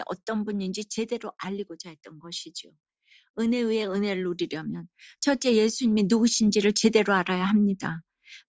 어떤 분인지 제대로 알리고자 했던 것이죠. 은혜 위에 은혜를 누리려면 첫째 예수님이 누구신지를 제대로 알아야 합니다.